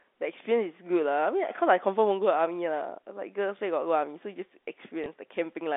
the experience is good lah I mean cause I confirm won't go army lah like girls where got go army so you experience the camping